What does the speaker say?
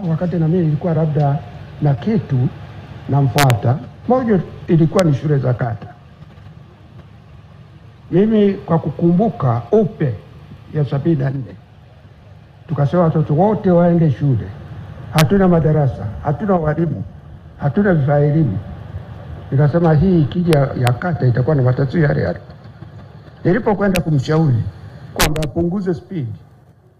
wakati na mimi ilikuwa labda na kitu namfuata moja ilikuwa ni shule za kata. Mimi kwa kukumbuka upe ya sabini na nne tukasema watoto wote waende shule. Hatuna madarasa, hatuna walimu, hatuna vifaa elimu. Nikasema hii ikija ya kata itakuwa na matatizo yale yale. Nilipokwenda kumshauri kwamba apunguze spidi,